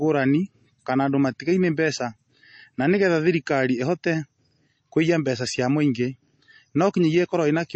ngũrani kana andũ matigaĩne mbeca na nĩgetha thirikari ĩhote kũiya mbeca cĩa mũingĩ, no kinyagia ĩkorwo na